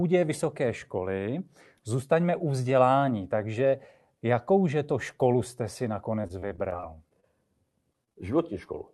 půdě vysoké školy, zůstaňme u vzdělání, takže jakouže to školu jste si nakonec vybral? Životní školu.